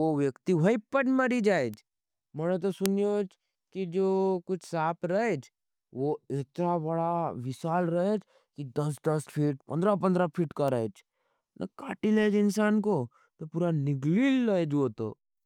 व्यक्ति वैपट मरी जाएज मने तो सुन्योज की जो कुछ साप रहेज वो इतना बड़ा विशाल रहेज, कि डस डस फीट, पंद्रा पंद्रा फीट का रहेज काटी लेज इनसान को, तो पुरा निकली लेज वो तो।